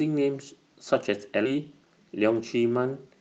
Names such as Alex Josey Leong Chee Mun